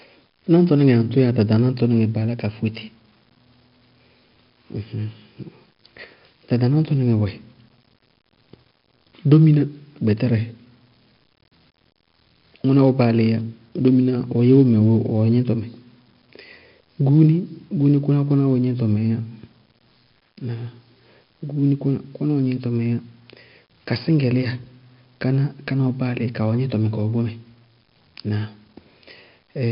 Náñtɔníŋɛ aŋtʋ yáa ɖaɖa náñtɔnɩŋɛ bá yálá ka fóé tɩ? ɖaɖa náñtɔnɩŋɛ wɛ: dóminá gbɛtɛrɛ, ŋʋná wɛ báa léé yá, dóminá ɔ yɛ ʋna go ɔwɛ gníñtɔmɛ. Gúúni, gúúni kʋná kʋná wɛ gníñtɔŋɛɛ yá, gúúni kʋná kʋná wɛ gníñtɔŋɛɛ yá, kasíñgɛlíya, káná káná wɛ báa lé, kawɛ gnɩñtɔ mɛ kawɛ bómɛ. Ŋnáa?